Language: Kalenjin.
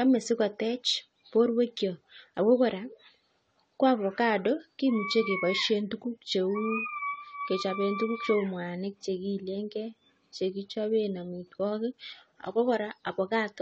kimuchi